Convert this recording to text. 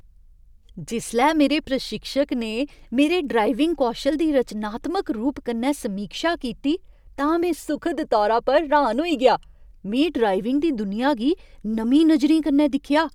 जिसलै मेरे प्रशिक्षक ने मेरे ड्राइविंग कौशल दी रचनात्मक रूप कन्नै समीक्षा कीती तां में सुखद तौरा पर र्हान होई गेआ। में ड्राइविंग दी दुनिया गी नमीं नजरें कन्नै दिक्खेआ।